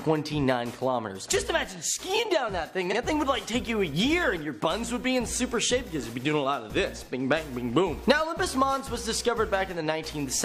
kilometers. Just imagine skiing down that thing. That thing would like take you a year and your buns would be in super shape because you'd be doing a lot of this. Bing, bang, bing, boom. Now Olympus Mons was discovered back in the 19th